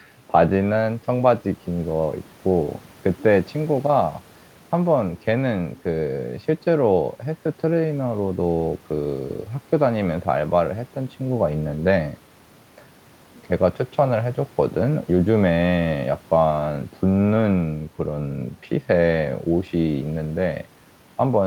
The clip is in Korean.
바지는 청바지 긴 거 입고 그때 친구가 한번 걔는 그 실제로 헬스 트레이너로도 그 학교 다니면서 알바를 했던 친구가 있는데 걔가 추천을 해줬거든. 요즘에 약간 붙는 그런 핏의 옷이 있는데 한번